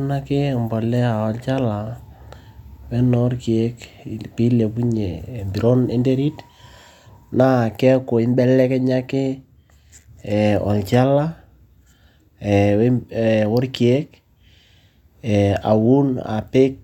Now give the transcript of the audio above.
eninkunaki impolea olchala we enoolkeek pee ilepunye empiron enterit naa keaku. imbelekenyaki olchala wo ilkeek aun apik